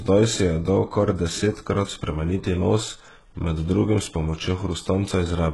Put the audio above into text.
zdaj si je dal kar desetkrat spremeniti nos, med drugim s pomočjo hrustanca iz